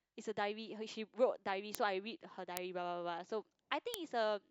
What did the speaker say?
is a diary he she wrote so I read her diary blah blah blah so I think is a